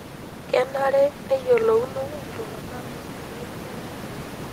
Kenare neyiolouno iltung'ana ooyieu neyama